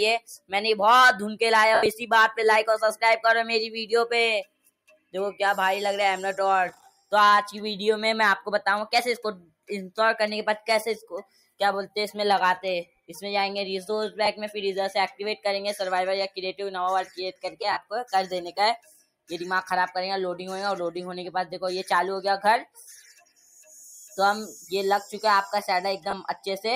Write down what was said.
लिए मैंने बहुत ढूंढ के लाया और इसी बात पे लाइक और सब्सक्राइब करो मेरी वीडियो पे देखो क्या भारी लग रहा है एमना और तो आज की वीडियो में मैं आपको बताऊँगा कैसे इसको इंस्टॉल करने के बाद कैसे इसको क्या बोलते हैं इसमें लगाते हैं इसमें जाएंगे रिसोर्स बैग में फिर इधर से एक्टिवेट करेंगे सर्वाइवर या क्रिएटिव नवा वर्ड क्रिएट करके आपको कर देने का है ये दिमाग ख़राब करेंगे लोडिंग होएगा और लोडिंग होने के बाद देखो ये चालू हो गया घर तो हम ये लग चुका है आपका सैडा एकदम अच्छे से